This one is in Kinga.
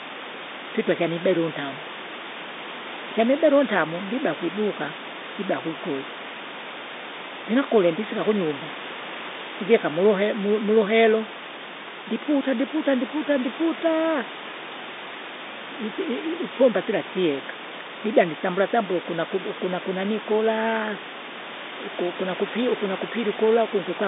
twitwa kyaniberi untama, kyaniberi untamo ndiba kwiduka, ndibea kwikula, ndinakue ndisika kunyumba, ndivika muluhe mulu- muluhelo. Ndiput ndiputa ndiputa ndiputaa! isi- ipumba sila sieka, ndibea ndisambula sambula uku naku uku nanunanii kulaa! ukukunaku nakupi uku nakupili ukula ukungi